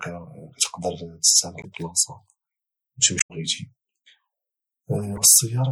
بغيتي وكاتقدر تستغل ديبلاصه وتمشي بغيتي والسيارة